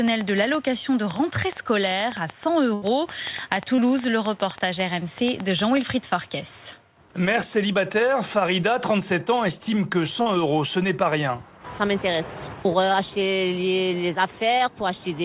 de l'allocation de rentrée scolaire à 100 euros. À Toulouse, le reportage RMC de Jean-Wilfried Forquès. Mère célibataire, Farida, 37 ans, estime que 100 euros, ce n'est pas rien. Ça m'intéresse. Pour acheter les, affaires, pour acheter